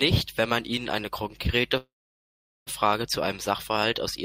nicht, wenn man ihnen eine konkrete Frage zu einem Sachverhalt aus